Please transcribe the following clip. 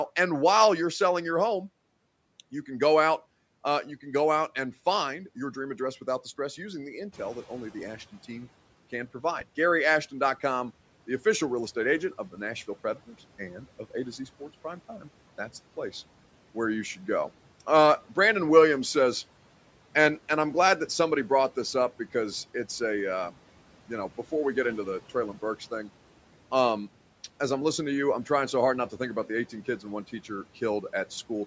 And while you're selling your home, you can go out. Uh, you can go out and find your dream address without the stress using the intel that only the Ashton team can provide. GaryAshton.com, the official real estate agent of the Nashville Predators and of A to Z Sports Prime Time. That's the place where you should go. Uh, Brandon Williams says, and and I'm glad that somebody brought this up because it's a uh, you know, before we get into the Treylon Burks thing, um, as I'm listening to you, I'm trying so hard not to think about the 18 kids and one teacher killed at school